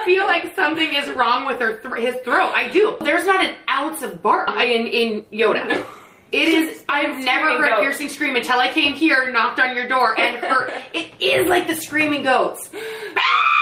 feel like something is wrong with her th his throat. I do. There's not an ounce of bark mm-hmm. in in Yoda. It is. I've never heard goat. piercing scream until I came here, knocked on your door, and heard. it is like the screaming goats.